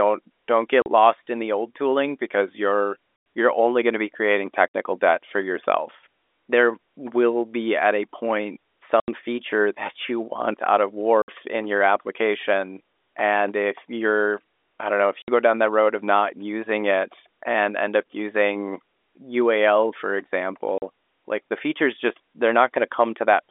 don't don't get lost in the old tooling because you're you're only going to be creating technical debt for yourself. There will be at a point some feature that you want out of Wharf in your application. And if you're, I don't know, if you go down that road of not using it and end up using UAL, for example, like the features just they're not going to come to that